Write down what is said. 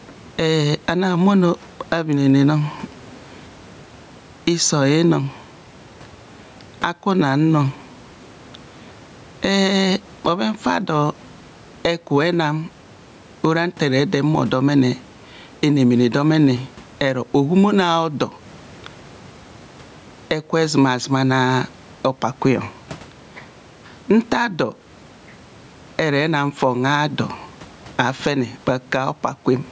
Ano ahumono avinene no, isoe nor, akunan nor, e bhoven fa dor ekubho enam ora nta ere humo domene enemene domene ero ohumono aodor eke zumazumana hopa kwe nta do erenan for ado bhafene bhakar hopa kwem